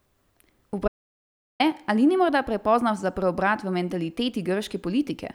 ali ni morda prepozno za preobrat v mentaliteti grške politike?